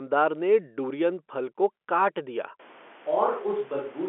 ने डुरियन फल को काट दिया और उस बदबू